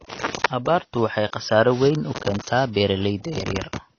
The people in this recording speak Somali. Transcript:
Abaartu waxay khasaare weyn u keentaa beeralayda yaryar.